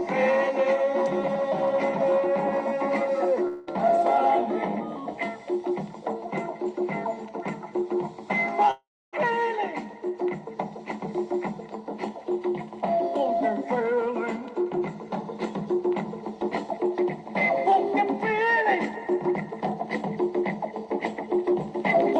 perder.